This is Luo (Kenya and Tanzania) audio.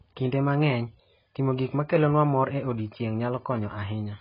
Kinde mang'eny, timo gik ma kelonwa mor e odiechieng' nyalo konyo ahinya.